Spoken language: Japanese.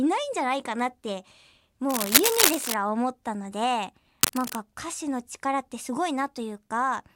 ないんじゃないかなって、もうユニですら思ったので、なんか歌詞の力ってすごいなというか、